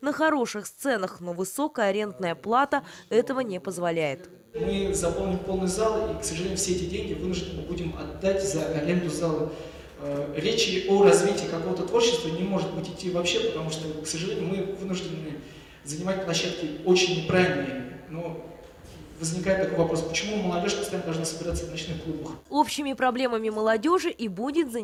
на хороших сценах, но высокая арендная плата этого не позволяет. Мы заполним полный зал, и, к сожалению, все эти деньги вынуждены будем отдать за аренду зала. Э, речи о развитии какого-то творчества не может быть идти вообще, потому что, к сожалению, мы вынуждены занимать площадки очень неправильные. Но возникает такой вопрос, почему молодежь постоянно должна собираться в ночных клубах? Общими проблемами молодежи и будет